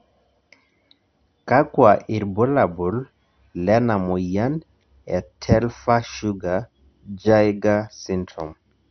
kakua irbulabol lena moyian e Telfer Sugar Jaeger syndrome?